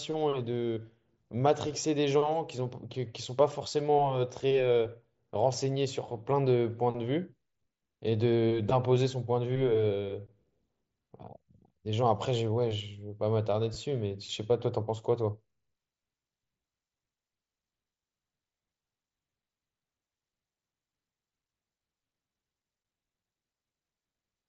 et de matrixer des gens qui ont, qui, qui sont pas forcément euh, très euh, renseignés sur plein de points de vue et de d'imposer son point de vue euh, à des gens. Après, j'ai, ouais, je ne vais pas m'attarder dessus, mais je sais pas, toi, t'en penses quoi, toi?